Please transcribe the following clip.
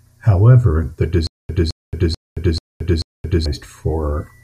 However, the design for